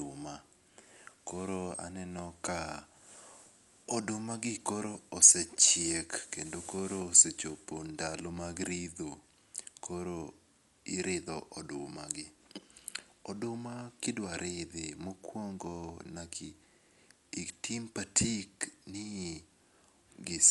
oduma, koro aneno ka odumagi koro osechiek kendo koro osechopo ndalo mag ritho, koro iridho odumagi. Oduma kidwaridhi mokuongo nyaki itim patik ni